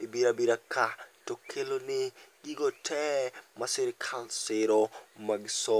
ibirabira ka tokeloni gigo te ma sirikal siro mag